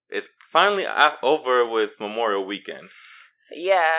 It's finally over with Memorial Weekend. Yeah.